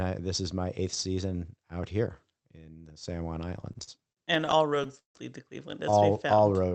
I, this is my eighth season out here in the San Juan Islands. And all roads lead to Cleveland, as all, we found. All